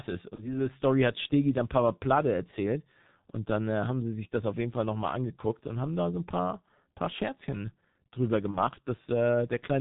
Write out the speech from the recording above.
ist. Und diese Story hat Stegi dann Papa Plade erzählt. Und dann äh, haben sie sich das auf jeden Fall nochmal angeguckt und haben da so ein paar, paar Scherzchen drüber gemacht, dass äh, der kleine